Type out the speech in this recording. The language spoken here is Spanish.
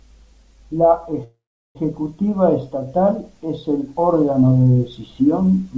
La Ejecutiva estatal es el órgano de decisión